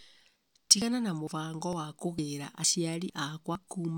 tigana na mũbango wa kũgĩĩra aciari akwa kuuma